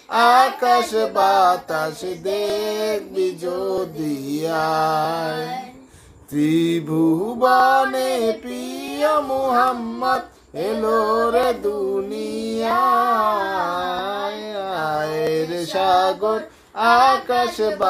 আকাশ বাতাস দেখবি যদি ত্রিভুবনে প্রিয় মোহাম্মদ এলো রে দুনিয়ায় রে সাগর আকাশ